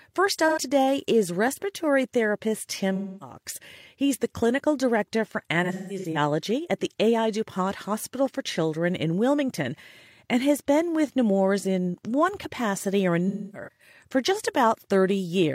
First up today is respiratory therapist Tim Cox. He's the clinical director for anesthesiology at the AI DuPont Hospital for Children in Wilmington and has been with Nemours in one capacity or another for just about 30 years.